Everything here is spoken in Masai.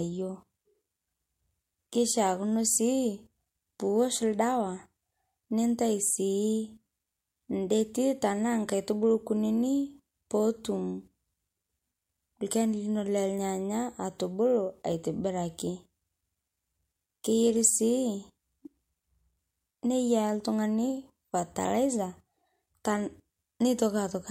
Keishakino sii puu oosh ldewa nintaai sii ndeeti tana nkaitubuluu nkunini poo otuum lkeeni linoo le lnyanya atubuluu aitibiraki. Keyeeri sii neiyaa ltung'ani fertilizer taa neitokii aitokii